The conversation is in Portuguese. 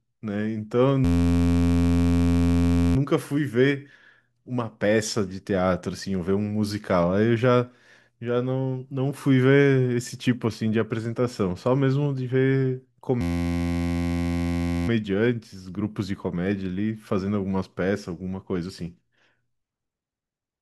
né? Então eu nunca fui ver uma peça de teatro, assim, ou ver um musical. Aí eu já, já não, não fui ver esse tipo, assim, de apresentação. Só mesmo de ver comediantes, grupos de comédia ali, fazendo algumas peças, alguma coisa assim.